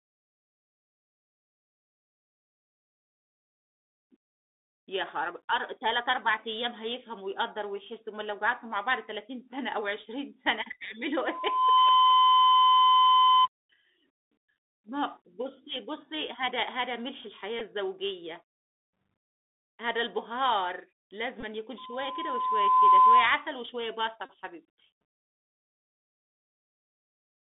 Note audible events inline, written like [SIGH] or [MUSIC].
يا خراب أر... تلات أربع أيام هيفهم ويقدر ويحس أمال لو قعدتوا مع بعض 30 سنة أو 20 سنة هتعملوا إيه؟ [LAUGHS] ما بصي بصي هذا هذا ملح الحياة الزوجية هذا البهار لازم أن يكون شوية كده وشوية كده شوية عسل وشوية بصل حبيبتي